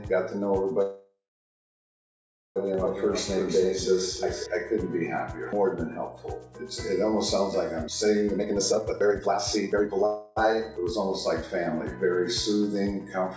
got to know everybody on a first name basis. I, I couldn't be happier. More than helpful. It's, it almost sounds like I'm saying and making this up, but very classy, very polite. It was almost like family. Very soothing,